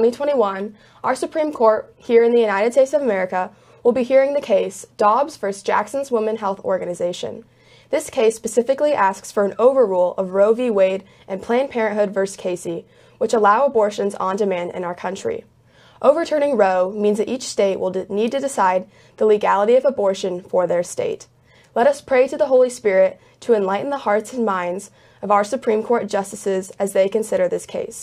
2021, our Supreme Court here in the United States of America will be hearing the case Dobbs v. Jackson's Women Health Organization. This case specifically asks for an overrule of Roe v. Wade and Planned Parenthood v. Casey, which allow abortions on demand in our country. Overturning Roe means that each state will need to decide the legality of abortion for their state. Let us pray to the Holy Spirit to enlighten the hearts and minds of our Supreme Court justices as they consider this case.